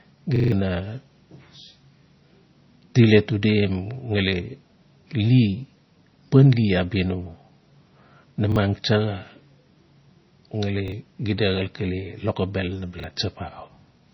gita na til etudim ngali li panli abia no namang tsaxa ngali xida xalkale lokobel naba tsap axau.